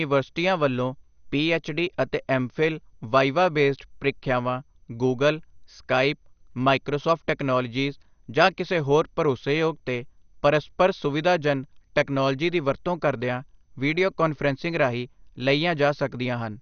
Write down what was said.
ਯੂਨੀਵਰਸਿਟੀਆਂ ਵੱਲੋਂ P H D. ਅਤੇ ਐੱਮ.ਫ਼ਿਲ ਵਾਈਵਾ ਵੇਸਡ ਪ੍ਰੀਖਿਆਵਾਂ ਗੂਗਲ, ਸਕਾਈਪ, ਮਾਈਕ੍ਰੋਸਾਫ਼ਟ ਟੈਕਨਾਲੋਜੀਸ ਜਾਂ ਕਿਸੇ ਹੋਰ ਭਰੋਸੇਯੋਗ ਤੇ ਪਰਸਪਰ ਸੁਵਿਧਾਜਨ ਤਕਨਾਲੋਜੀ ਦੀ ਵਰਤੋਂ ਕਰਦੀਆਂ ਵੀਡੀਓ ਕਾਨਫ਼ਰੰਸਿੰਗ ਰਾਹੀਂ ਲਈਆਂ ਜਾ ਸਕਦੀਆਂ ਹਨ।